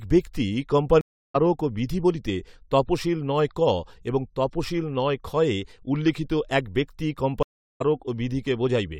ব্যক্তি কোম্পানীর স্মারক ও বিধি বলিতে তপশিল নয় ক এবং তপশিল নয় খয়ে উল্লিখিত এক ব্যক্তি কোম্পানীর স্মারক ও বিধিকে বুঝাইবে